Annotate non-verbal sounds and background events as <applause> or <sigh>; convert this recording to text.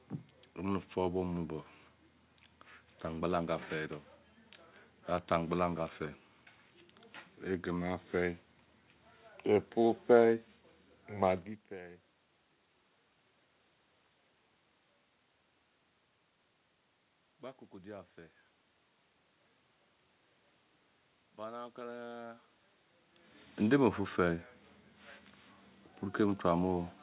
Emene for bo mu bo, atan gbala anga fei do ya abangbala anga fei ye egina fei opuru fei maggi fei <hesitation> ba kokodia fei bamake endemefu fei opuru ke emu tua moh